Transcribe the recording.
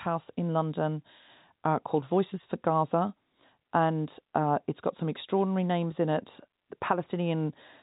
in London uh, called Voices for Gaza. And uh, it's got some extraordinary names in it. The Palestinian